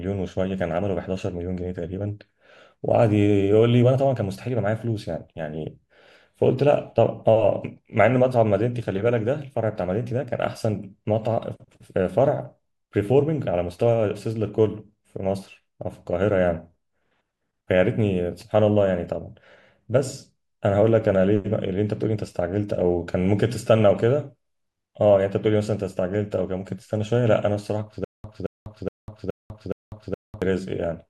بمليون وشويه كان عمله ب 11 مليون جنيه تقريبا وقعد يقول لي وانا طبعا كان مستحيل يبقى معايا فلوس يعني يعني فقلت لا طب اه مع ان مطعم مدينتي خلي بالك ده الفرع بتاع مدينتي ده كان احسن مطعم آه، فرع بريفورمينج على مستوى سيزلر كله في مصر او في القاهره يعني فيا ريتني سبحان الله يعني طبعا بس انا هقول لك انا ليه ليه انت بتقولي انت استعجلت او كان ممكن تستنى وكده اه يعني انت بتقولي مثلا انت استعجلت او كان ممكن تستنى شويه لا انا الصراحه كنت رزق يعني